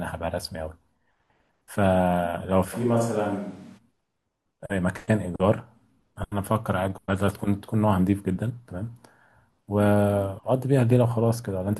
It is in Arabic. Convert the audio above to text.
هبقى رسمي اوي فلو في مثلا مكان ايجار انا بفكر اجر بدله تكون تكون نوعها نضيف جدا تمام واقضي بيها الليله وخلاص كده ولا انت